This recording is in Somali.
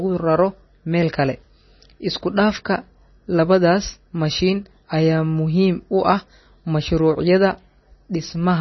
raro meel kale. Isku dhafka labadaas mashiin ayaa muhiim u ah mashruucyada dhismaha